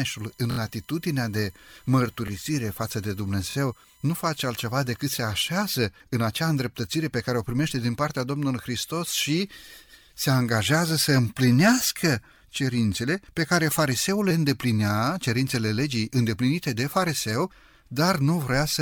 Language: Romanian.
în atitudinea de mărturisire față de Dumnezeu, nu face altceva decât se așează în acea îndreptățire pe care o primește din partea Domnului Hristos și se angajează să împlinească cerințele pe care fariseul le îndeplinea, cerințele legii îndeplinite de fariseu, dar nu vrea să